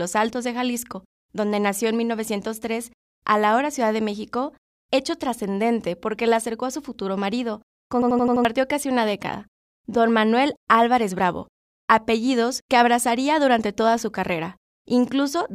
los Altos de Jalisco, donde nació en 1903, a la hora Ciudad de México, hecho trascendente porque la acercó a su futuro marido, con compartió casi una década, don Manuel Álvarez Bravo, apellidos que abrazaría durante toda su carrera, incluso